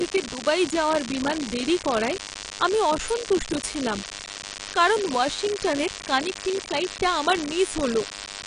থেকে দুবাই যাওয়ার বিমান দেরি করায় আমি অসন্তুষ্ট ছিলাম কারণ ওয়াশিংটনের কানেক্টিং ফ্লাইটটা আমার মিস হল।